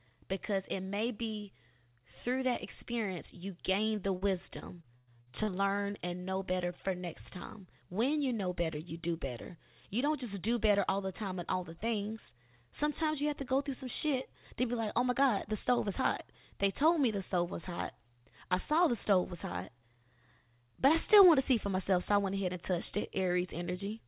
because it may be through that experience you gain the wisdom to learn and know better for next time. When you know better, you do better. You don't just do better all the time and all the things. Sometimes you have to go through some shit to be like, oh my God, the stove is hot. They told me the stove was hot. I saw the stove was hot. But I still want to see for myself, so I went ahead and touched it. Aries energy.